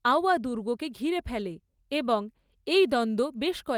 আউয়া দুর্গকে ঘিরে ফেলে এবং এই দ্বন্দ্ব বেশ